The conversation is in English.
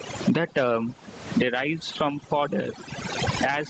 The term derives from fodder, as